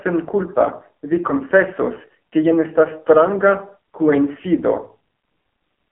senkulpa, vi konfesos, ke jen estas stranga koincido.